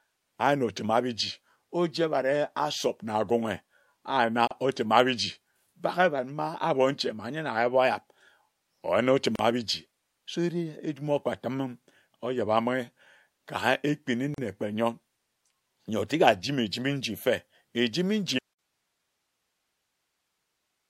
ayin ochima biji oji ebare asop na agunghe ayina ochima bi-ji. Bak ebare ma abor nchema mme nyina abor amayak oyino ochima biji, siri oyin njum ekpatime ojebambinghi ka ekpini nne kpe nyon nyor tika ajimi njimi nyi mfe, ejimi nji